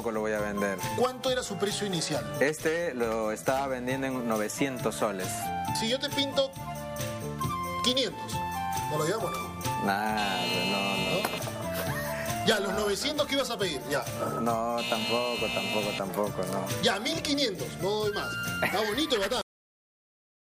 lo voy a vender. ¿Cuánto era su precio inicial? Este lo estaba vendiendo en 900 soles. Si yo te pinto 500, ¿no lo llevamos no? Pues no. ¿No? Ya, los 900 que ibas a pedir, ya. No, tampoco, tampoco, tampoco, no. Ya, 1500, no doy más. Está bonito el batán.